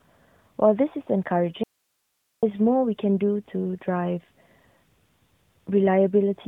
while this is encouraging is more we can do to drive reliability